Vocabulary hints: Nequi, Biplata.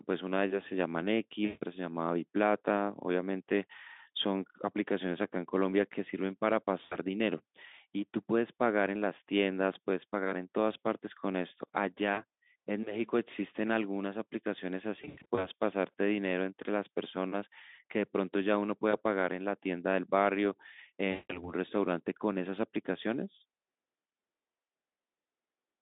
pues una de ellas se llama Nequi, otra se llama Biplata, obviamente son aplicaciones acá en Colombia que sirven para pasar dinero y tú puedes pagar en las tiendas, puedes pagar en todas partes con esto. Allá en México existen algunas aplicaciones así que puedas pasarte dinero entre las personas que de pronto ya uno pueda pagar en la tienda del barrio, en restaurante con esas aplicaciones.